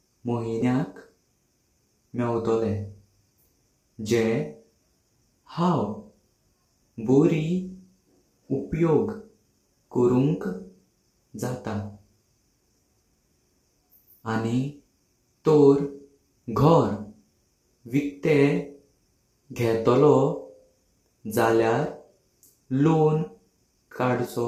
महिन्यांक मेवतालेम जे हांव बोरी उपयोग करुंक जाता। आणि तोर घर विकतें घेतलो जाल्यार लोन काडचो